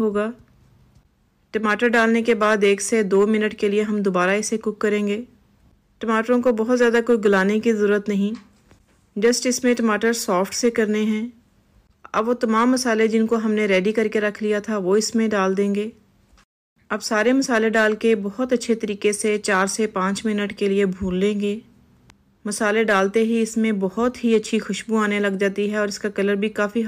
होगा टमाटर डालने के बाद एक से दो मिनट के लिए हम दोबारा इसे कुक करेंगे टमाटरों को बहुत ज़्यादा कोई गलाने की ज़रूरत नहीं जस्ट इसमें टमाटर सॉफ्ट से करने हैं अब वो तमाम मसाले जिनको हमने रेडी करके रख लिया था वो इसमें डाल देंगे अब सारे मसाले डाल के बहुत अच्छे तरीके से चार से पाँच मिनट के लिए भून लेंगे मसाले डालते ही इसमें बहुत ही अच्छी खुशबू आने लग जाती है और इसका कलर भी काफ़ी